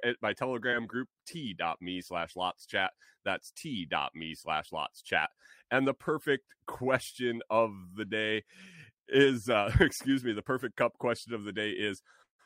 at my Telegram group, t.me slash lots chat. That's t.me slash lots chat. And the perfect question of the day is, uh, excuse me, the perfect cup question of the day is